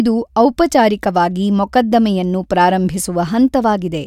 ಇದು ಔಪಚಾರಿಕವಾಗಿ ಮೊಕದ್ದಮೆಯನ್ನು ಪ್ರಾರಂಭಿಸುವ ಹಂತವಾಗಿದೆ.